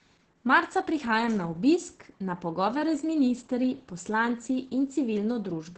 Marca prihajam na obisk, na pogovore z ministri, poslanci in civilno družbo.